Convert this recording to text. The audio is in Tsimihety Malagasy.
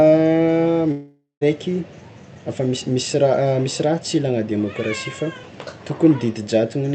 amin'ny araiky afa misimisy raha misy raha tsy ilagna demôkrasia tokony didy jadony